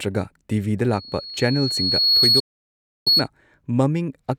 ꯅꯠꯇ꯭ꯔꯒ ꯇꯤ ꯚꯤꯗ ꯂꯥꯛꯄ ꯆꯦꯅꯦꯜꯁꯤꯡꯗ ꯊꯣꯏꯗꯣꯛꯅ ꯃꯃꯤꯡ